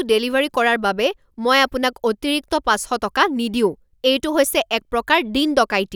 Delivery কৰাৰ বাবে মই আপোনাক অতিৰিক্ত পাঁচ শ টকা নিদিওঁ। এইটো হৈছে একপ্ৰকাৰ দিন ডকাইতি!